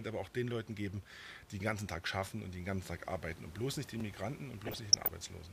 aber auch den Leuten geben, die den ganzen Tag schaffen und den ganzen Tag arbeiten. Und bloß nicht den Migranten und bloß nicht den Arbeitslosen.